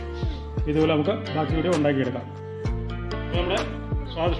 ഇതുപോലെ നമുക്ക് ബാക്കി വീഡിയോ ഉണ്ടാക്കിയെടുക്കാം നമ്മുടെ